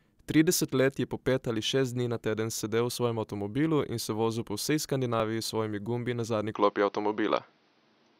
Trideset let je po pet ali šest dni na teden sedel v svojem avtomobilu in se vozil po vsej Skandinaviji s svojimi gumbi na zadnji klopi avtomobila.